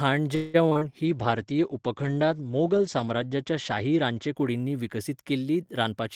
खाण जेवण ही भारतीय उपखंडांत मोगल साम्राज्याच्या शाही रांदचे कुडींनी विकसीत केल्ली रांदपाची